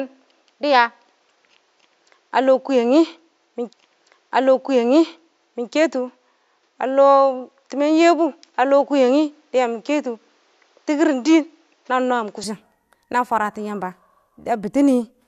dɪya a lɔ kʊyɛngɪ, mɪ kɛ tʊ a lɔ tɪmɛn Yebu,a lɔ kʊyɛngɪ, mɪ kɛ tʊ,tikir ɪng dɪɪn na nwaam kʊshɛm na fwaratɪn Yamba a bɪtɪnɪ